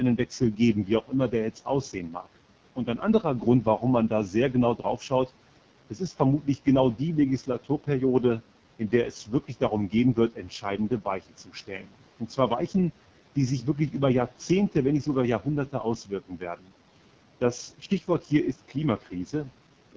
einen Wechsel geben, wie auch immer der jetzt aussehen mag. Und ein anderer Grund, warum man da sehr genau drauf schaut, das ist vermutlich genau die Legislaturperiode, in der es wirklich darum gehen wird, entscheidende Weichen zu stellen. Und zwar Weichen, die sich wirklich über Jahrzehnte, wenn nicht sogar Jahrhunderte auswirken werden. Das Stichwort hier ist Klimakrise.